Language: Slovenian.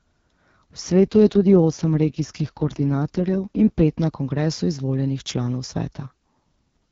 V svetu je tudi osem regijskih koordinatorjev in pet na kongresu izvoljenih članov sveta.